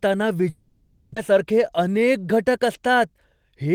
घेण्यासारखे अनेक घटक असतात हे